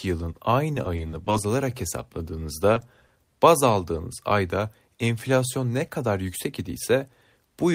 yılın aynı ayını baz alarak hesapladığınızda baz aldığınız ayda enflasyon ne kadar yüksek idiyse bu